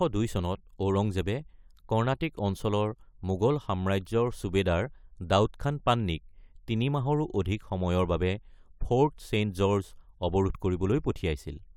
চনত ঔৰংজেবে কৰ্ণাটিক অঞ্চলৰ মোগল সাম্ৰাজ্যৰ সুবেদাৰ দাউদ খান পান্নিক তিনি মাহৰো অধিক সময়ৰ বাবে ফৰ্ট ছেইণ্ট জৰ্জক অৱৰোধ কৰিবলৈ পঠিয়াইছিল।